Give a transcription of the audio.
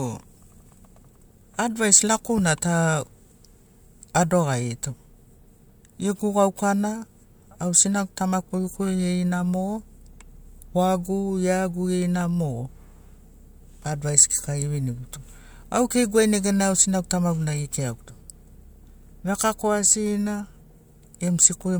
edvais lakouna ta adogarito gegu gauka na au sinagu tamagu korikori geri na mogo wagu iaiagu geri na mogo edvais kika giviniguto. Au keiguai neganai au sinagu tamagu na gikiraguto vekako asigina gemu sikuri